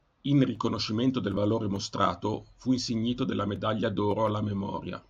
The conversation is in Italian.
In riconoscimento del valore mostrato, fu insignito della medaglia d'oro alla memoria.